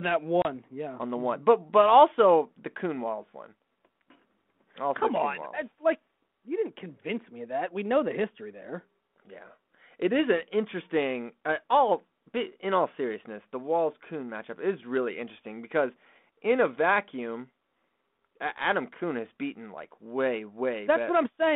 that one, yeah. On the one, but but also the Walls one. Also, come on, like you didn't convince me of that. We know the history there. Yeah it is an interesting uh, all in all seriousness, the Walls Coon matchup is really interesting because in a vacuum, Adam Coon has beaten like way way. That's what I'm saying.